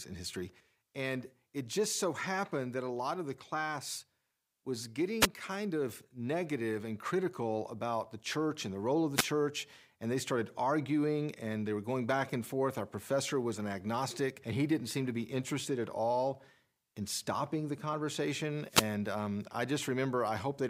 in history. And it just so happened that a lot of the class was getting kind of negative and critical about the church and the role of the church. And they started arguing and they were going back and forth. Our professor was an agnostic and he didn't seem to be interested at all in stopping the conversation. And um, I just remember, I hope they